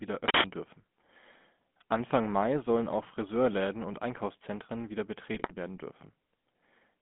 wieder öffnen dürfen. Anfang Mai sollen auch Friseurläden und Einkaufszentren wieder betreten werden dürfen.